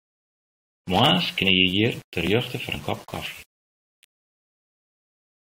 Moarns kinne jo hjir terjochte foar in kop kofje.